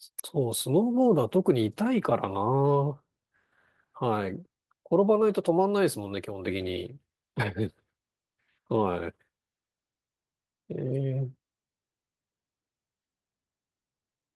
そう、スノーボードは特に痛いからな。はい。転ばないと止まんないですもんね、基本的に。はい。えー、